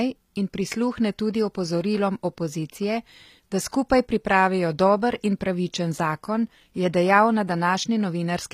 in prisluhne tudi opozorilom opozicije, da skupaj pripravijo dober in pravičen zakon, je dejal na današnji novinarski